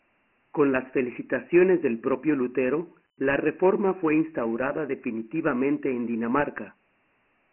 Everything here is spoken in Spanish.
Con las felicitaciones del propio Lutero, la reforma fue instaurada definitivamente en Dinamarca.